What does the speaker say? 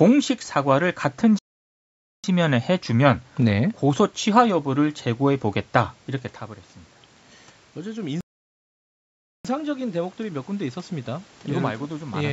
공식 사과를 같은 지면에 해주면 네. 고소 취하 여부를 재고해 보겠다 이렇게 답을 했습니다. 어제 좀 인상적인 대목들이 몇 군데 있었습니다. 이거 예를, 말고도 좀 예, 많았습니다. 예, 예를 들어서